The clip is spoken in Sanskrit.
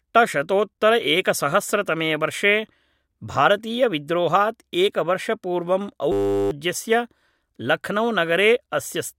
सप्तपञ्चाशदधिकाष्टशतोत्तरएकसहस्रतमे वर्षे भारतीयविद्रोहात् एकवर्षपूर्वं औध्राज्यस्य लख्नौनगरे अस्य